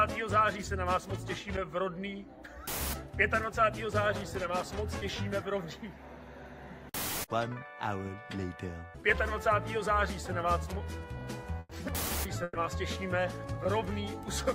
září se na vás moc těšíme v rodný. 25. září se na vás moc těšíme v rodný. One hour later. 25. září se na vás moc... se na vás těšíme v rovný u